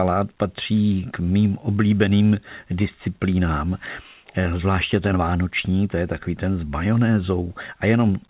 salát patří k mým oblíbeným disciplínám. Eh, zvláště ten vánoční, to je takový ten s majonézou a jenom